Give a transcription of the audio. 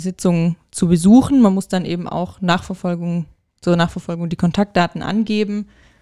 Sitzung zu besuchen. Man muss dann eben auch Nachverfolgung, zur Nachverfolgung die Kontaktdaten angeben.